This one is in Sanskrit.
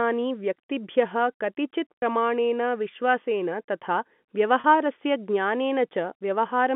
व्यक्तिभ्यः कतिचित् प्रमाणेन विश्वासेन तथा व्यवहारस्य ज्ञानेन च व्यवहारं